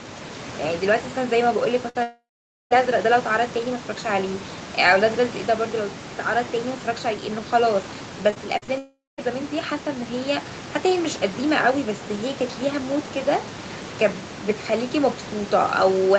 يعني دلوقتي مثلا زي ما بقولك مثلا الازرق ده لو اتعرض تاني ما اتفرجش عليه اولاد رزق ده برضو لو اتعرض تاني ما اتفرجش عليه انه خلاص بس الافلام زمان دي حاسة ان هي حتى هي مش قديمة قوي بس هي كانت ليها مود كده كانت بتخليكي مبسوطة او